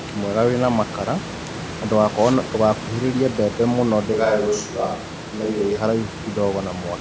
mwaki mwega wĩna makara na ndũgakuhĩrĩrie mbembe mũno ndĩkae gũcura, ũmĩige ĩ haraihu kidogo na mwaki,